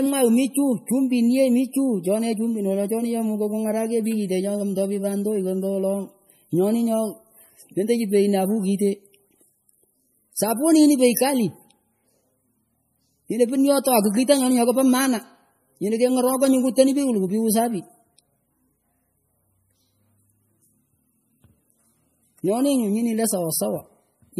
mwagh mihchun chumbineeh mih chuh choneeh chumbin wanoh chonih cho mukah kungarakeehpich kiteh choomtoy pich pantoiy ombo wolo nyonin nyoh endachin bei nafuu kiteh sapuni ni bei kali tinan pin yotoh akh kitan nyohi kahpan maana nyinah kengarokah kutanih pich klukuh pich usafi nyonih nyuh nyinile sawasawa